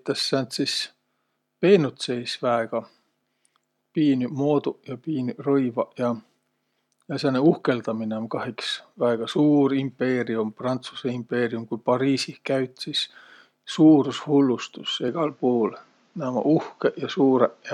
sääntsis peenutsejis väega – piinüq mooduq ja piinüq rõivaq ja. Ja sääne uhkõldaminõ um iks – väega suur impeerium, Prantsusõ impeerium. Ku Pariisih käüt, sis suurushullustus egäl puul. Nä ummaq uhkõq ja suurõq